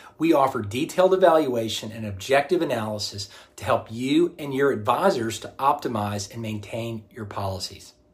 we offer detailed evaluation and objective analysis to help you and your advisors to optimize and maintain your policies.